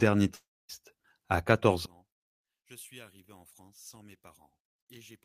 dernier trimestre. À 14 ans, je suis arrivé en France sans mes parents, et j'ai poursuivi